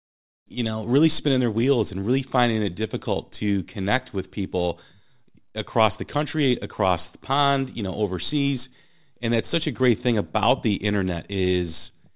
and you know, really spinning their wheels and really finding it difficult to connect with people across the country, across the pond, you know, overseas. And that's such a great thing about the internet is